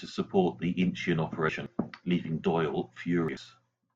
to support the Incheon operation, leaving Doyle furious.